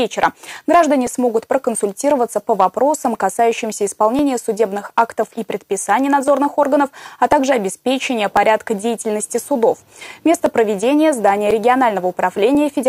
вечера. Граждане смогут проконсультироваться по вопросам, касающимся исполнения судебных актов и предписаний надзорных органов, а также обеспечения порядка деятельности судов. Место проведения – здание регионального управления